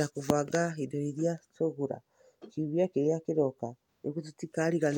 kũbanga indo iria tũgũra kiumia kĩrĩa kĩroka nĩguo tũtikariganĩrũo